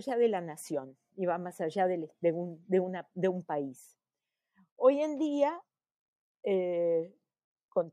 allá de la nación y va más allá de, un, de un, país. Hoy en día, eh, con